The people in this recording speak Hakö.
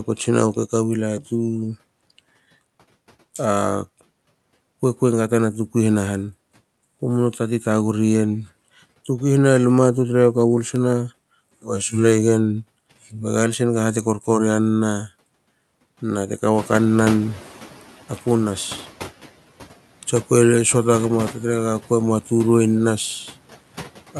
e tsi naguku e kawi latu akue kuinega a tana tukui hana han. kumnu tati tagrian. Tukui hna lma tu tria kua bulsna, kue slegen kue galsienga hate korkorena na nate wa kannan aku nas. Tsa kue lu sota guma tre gaku muatu ruei nas